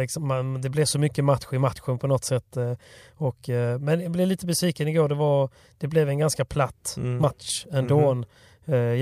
liksom, man, det blev så mycket match i matchen på något sätt. Eh, och, eh, men jag blev lite besviken igår. Det, var, det blev en ganska platt mm. match ändå. Mm. Eh,